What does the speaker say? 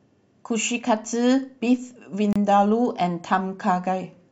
Kushikatsu Beef Vindaloo and Tom Kha Gai